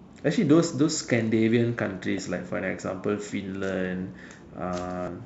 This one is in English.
actually those those Scandinavian countries like for example Finland ah